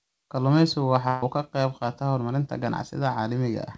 Kalluumaysigu waxa uu ka qayb qaataa horumarinta ganacsiga caalamiga ah.